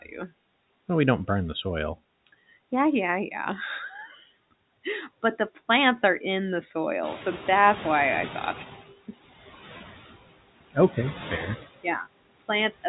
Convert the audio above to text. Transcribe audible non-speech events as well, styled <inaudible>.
value. Well, we don't burn the soil. Yeah, yeah, yeah. <laughs> but the plants are in the soil, so that's why I thought. okay, fair. Yeah. Plant